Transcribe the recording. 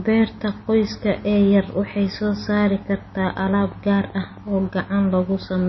Beerta qoyska ee yar waxay soo saari kartaa alaab gaar ah, oo gacan lagu